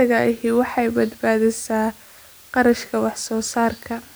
ahi waxay badbaadisaa kharashka wax soo saarka.